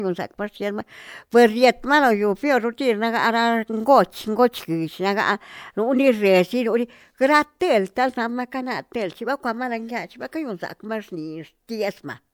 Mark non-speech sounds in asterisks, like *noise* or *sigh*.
yoza' *unintelligible* pur yet maroyo pior rutir ragaraꞌa angooch ngooch yish shiagaꞌ uni riech chiroꞌri graꞌatel taltamaꞌa kaꞌlaꞌa tel chibalkamaꞌalangach chibakayozaꞌa baknixə tieꞌexmaꞌa